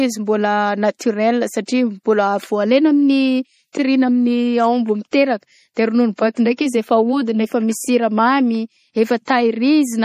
izy mbola naturel satria mbola vao alaigna amign'ny tiriana amin'ny aomby miteraka; de ronono amin'ny boaty ndraiky izy efa ahodina; efa misy siramamy efa tahirizina,